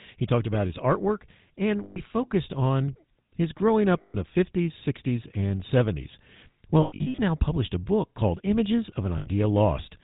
he talked about his artwork, and focused on his growing up the 50s, 60s, and 70s. Well, he's now published a book called Images of an Idea Lost,